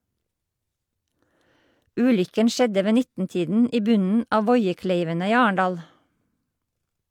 Ulykken skjedde ved 19-tiden i bunnen av Voiekleivene i Arendal.